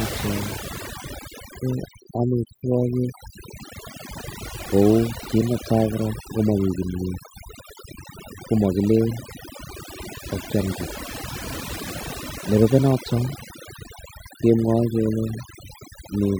achek, ko amitwogik kou kit netai korok, ko ngomami kimyet komakilen kakiam ki. Nerube noto kemwae kele mi